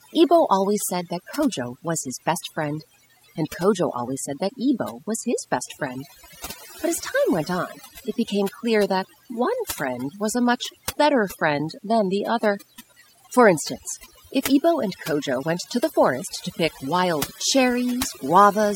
Ebo always said that Kojo was his best friend, and Kojo always said that Ebo was his best friend. But as time went on, it became clear that one friend was a much better friend than the other. For instance, if Ebo and Kojo went to the forest to pick wild cherries, guavas,